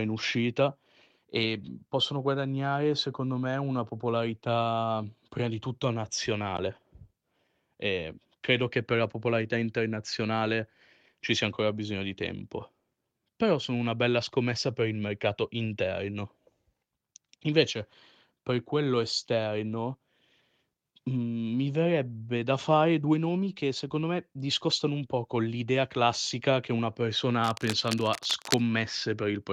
in uscita, e possono guadagnare, secondo me, una popolarità prima di tutto nazionale. E credo che per la popolarità internazionale ci sia ancora bisogno di tempo però sono una bella scommessa per il mercato interno. Invece, per quello esterno, mm, mi verrebbe da fare due nomi che secondo me discostano un po' con l'idea classica che una persona ha pensando a scommesse per il